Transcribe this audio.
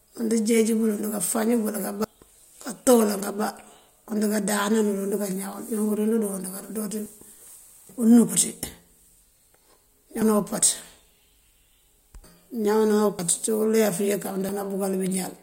und jeej bëkël, und káfañ bël kábá, káatoran kábá, und kandáananël, und káñawël unk joon und këndo ţí unuk ţí. Ñawëna umpaţ, ñawëna umpaţ uncí ulef yënkan und káñawëna bëkël bëñal,